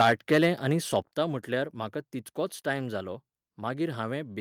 start केलें आनी सोंपता म्हटल्यार म्हाका तितकोच टायम जालो, मागीर हांवें